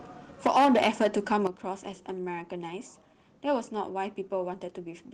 for all the effort to come across as Americanised that was not why people wanted to